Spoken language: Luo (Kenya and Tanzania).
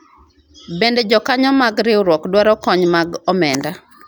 bende jokanyo mar riwruok dwaro kony mag omenda ?